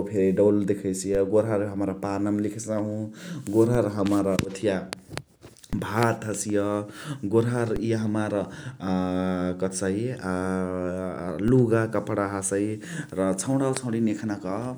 फेरी दउले देखेसिय । गोर्हर हमरा पान मा लेख्सहु गोर्हर हमरा ओथिया भात हसिय गोर्हर इ हमार लुगा कपडा हसइ र छउडावा छउडिनी यखना क